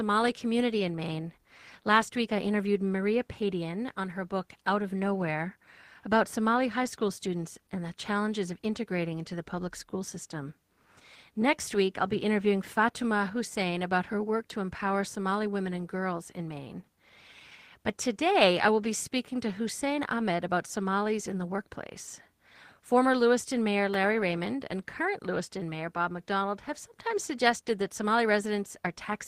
Somali community in Maine. Last week I interviewed Maria Padian on her book Out of Nowhere about Somali high school students and the challenges of integrating into the public school system. Next week, I'll be interviewing Fatuma Hussein about her work to empower Somali women and girls in Maine. But today, I will be speaking to Hussein Ahmed about Somalis in the workplace. Former Lewiston Mayor Larry Raymond and current Lewiston Mayor Bob Macdonald have sometimes suggested that Somali residents are taxing